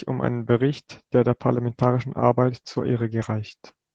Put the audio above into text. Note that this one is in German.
um einen Bericht, der der parlamentarischen Arbeit zur Ehre gereicht.